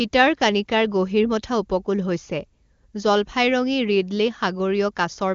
ভিটাৰকানিকাৰ গহিৰমথা উপকূল হৈছে জলফাইৰঙী ৰিডলে সাগৰীয় কাছৰ